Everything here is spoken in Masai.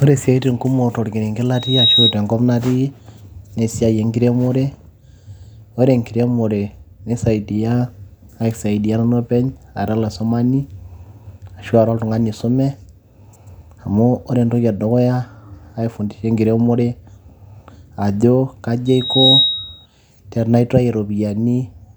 ore isiaatin kumok tenkop natii ashu torkerenket latii naa esiai enkiremore, ore esiai enkiremore, aisaidia nanu openy ara olaisumani ashu ara oltungani oisume, amu ore entoki entoki edukuya aifundisha enkiremore ajo kaji aiko tenaitayu iropiyiani,